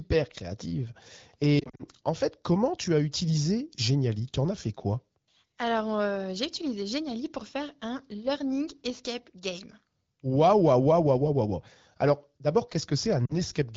hyper créative. Et en fait, comment tu as utilisé Geniali Tu en as fait quoi Alors, euh, j'ai utilisé Geniali pour faire un Learning Escape Game. Waouh, waouh, waouh, waouh, waouh. Alors, d'abord, qu'est-ce que c'est un escape